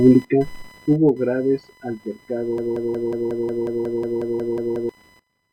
República hubo graves altercados